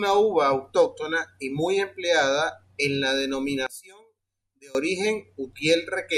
una uva autóctona y muy empleada en la Denominación de Origen Utiel-Requena.